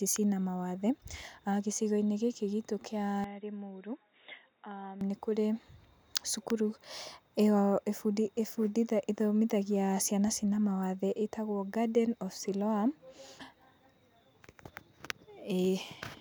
ciĩ na mawathe.[uh] Gĩcigo-inĩ gĩkĩ gitũ kĩa Rĩmuru nĩ kũrĩ cukuru ĩo ĩthomithagia ciana ciĩ na mawathe ĩtagwo Garden of Siloam, ĩĩ.